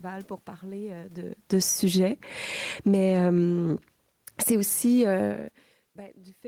pour parler euh, de, de, ce sujet. Mais euh, c'est aussi ben, du fait